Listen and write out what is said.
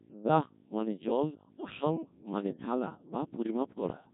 দাঃ মানে জল ও সং মানে ঢালা বা পরিমাপ করা।